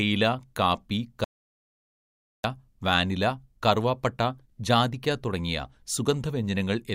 തേയില, കാപ്പി, വാനില, കറുവാപ്പട്ട, ജാതിക്ക തുടങ്ങിയ സുഗന്ധവ്യഞ്ജനങ്ങൾ